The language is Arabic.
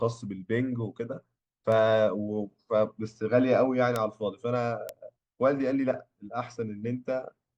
خاص بالبنج وكده ف... و... ف... بس غالية قوي يعني على الفاضي فأنا والدي قال لي لا الأحسن إن أنت